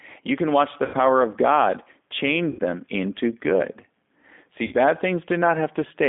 You can watch the power of God change them into good. See, bad things do not have to stay